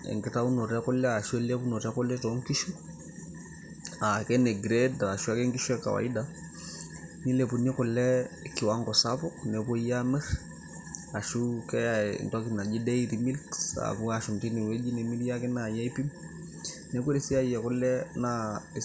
enkitaunoto e kule ashu elepunoto e kule toonkishu aa ke ne grade arashu ake inkishu e kawaida nilepuni kule kiwango sapuk nepuoi aamirr ashu keyay entoki naji dairy milks aapuo aashum tine wueji nemiri ake naaji aipim neeku ore esiai e kule naa